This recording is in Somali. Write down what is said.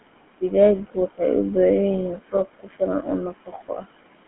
Digaagga waxay u baahan yihiin roob ku filan oo nafaqo ah.